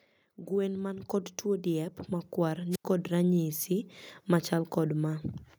Gwen man kod tuo diep makwar kod ranyisi machal kod ma.